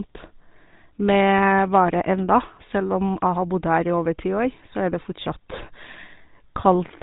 vant med været enda, selv om jeg har bodd her over ti år, så er det fortsatt kaldt.